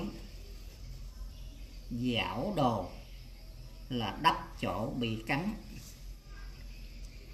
dảo đồ là đắp chỗ bị cắn